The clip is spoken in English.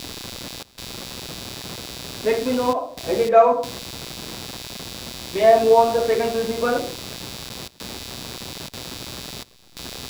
Let me know any doubt. May I move on the second principle?